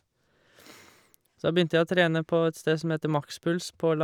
Så da begynte jeg å trene på et sted som heter Maxpuls på